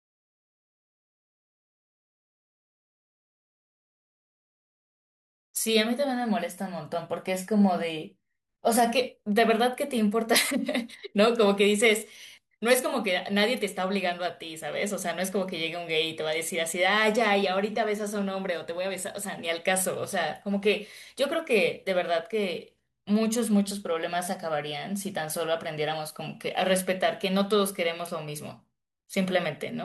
Sí, a mí también me molesta un montón porque es como de, o sea, que de verdad que te importa, ¿no? Como que dices, no es como que nadie te está obligando a ti, ¿sabes? O sea, no es como que llegue un gay y te va a decir así, de, ah, ya, y ahorita besas a un hombre o te voy a besar, o sea, ni al caso, o sea, como que yo creo que de verdad que muchos, muchos problemas acabarían si tan solo aprendiéramos como que a respetar que no todos queremos lo mismo, simplemente,